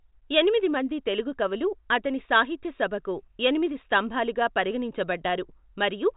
ఎనిమిది మంది తెలుగు కవులు అతని సాహిత్య సభకు ఎనిమిది స్తంభాలుగా పరిగణించబడ్డారు మరియు